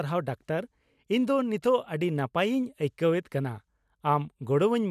ᱥᱟᱨᱦᱟᱣ ᱰᱟᱠᱛᱚᱨ ! ᱤᱧ ᱫᱚ ᱱᱤᱛᱚᱜ ᱟᱹᱰᱤ ᱱᱟᱯᱟᱭᱤᱧ ᱟᱹᱭᱠᱟᱹᱣᱮᱫ ᱠᱟᱱᱟ ᱾ ᱟᱢ ᱜᱚᱲᱚᱣᱟᱹᱧ